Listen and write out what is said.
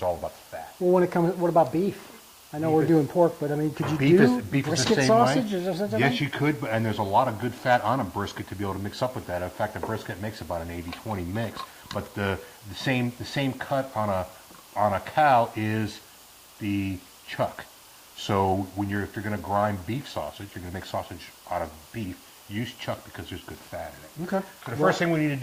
all about the fat. Well, when it comes, what about beef? I know beef we're is, doing pork, but I mean, could you beef do is, beef brisket is the same sausage? Way. yes, you could, but, and there's a lot of good fat on a brisket to be able to mix up with that. In fact, a brisket makes about an 80-20 mix, but the, the same the same cut on a on a cow is the chuck. So when you're if you're going to grind beef sausage, you're going to make sausage out of beef use chuck because there's good fat in it. Okay. So the well, first thing we need to